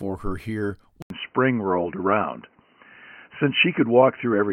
for her here when spring rolled around. Since she could walk through every